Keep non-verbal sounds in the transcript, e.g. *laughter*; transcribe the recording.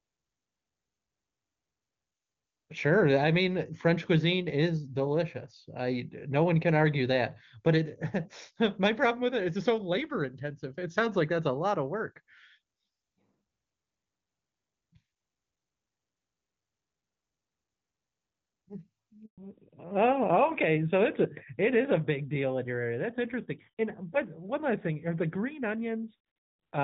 Sure. I mean, French cuisine is delicious. I no one can argue that. But it *laughs* my problem with it is it's so labor intensive. It sounds like that's a lot of work. Oh, okay. So it's a it is a big deal in your area. That's interesting. And but one last thing, are the green onions